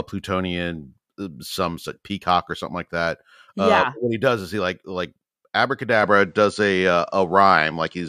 plutonian, uh, some peacock or something like that. Uh, yeah. what he does is he like like Abracadabra does a uh, a rhyme like he's